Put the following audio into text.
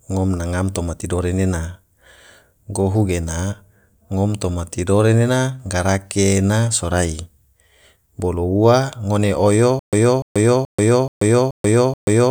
ngom na ngam toma tidore nena, gohu gena ngom toma tidore nena garaki ena sorai, bolo ua ngone oyo